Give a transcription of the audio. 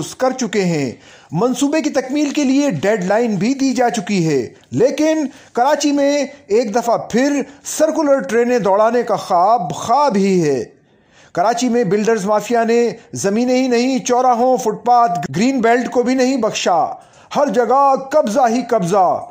कर चुके हैं मनसूबे की तकमील के लिए डेड लाइन भी दी जा चुकी है लेकिन कराची में एक दफ़ा फिर सर्कुलर ट्रेनें दौड़ाने का ख्वाब ख्वाब ही है कराची में बिल्डर्स माफिया ने ज़मीनें ही नहीं चौराहों फुटपाथ ग्रीन बेल्ट को भी नहीं बख्शा हर जगह कब्ज़ा ही कब्ज़ा